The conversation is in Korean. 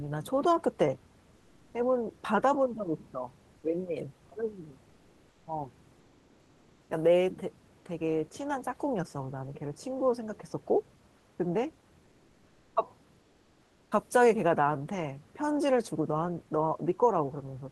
초등학교 때 해본, 받아본 적 있어. 웬일. 받아본 적. 어. 그러니까 내 되, 되게 친한 짝꿍이었어. 나는 걔를 친구로 생각했었고. 근데, 갑- 갑자기 걔가 나한테 편지를 주고 너한, 너, 네 거라고 그러면서